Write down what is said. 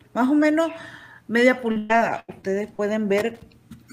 más o menos media pulgada. Ustedes pueden ver